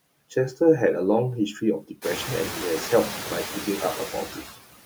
Chester had a long history of depression and he has helped by speaking up about it